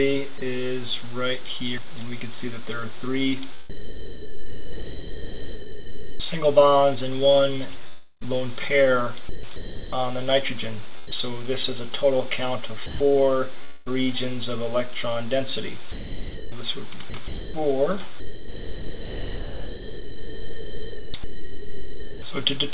is right here and we can see that there are three single bonds and one lone pair on the nitrogen so this is a total count of four regions of electron density this would be four so to